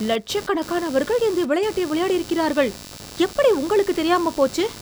லட்சக் கணக்கானவர்கள் இந்த விளையாட்டை விளையாடியிருக்கிறார்கள். எப்படி உங்களுக்குத் தெரியாமப் போச்சு?